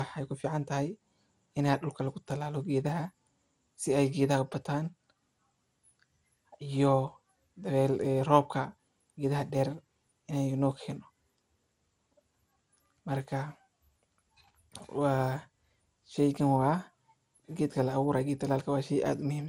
inji oo qoto dheer, ka dibna ku shub fidmada adas-ka si siman oo aanad ku dhufanayn mid ka badan, markaas ku dabo dhig dhoobo yar oo aad ku daboolayso fidmaha si aad uga hortagto in ay qoyaan, kadibna waa inaad si joogto ah u waraabiyaa beerida laakiin iska ilaali inaad ku badiso biyaha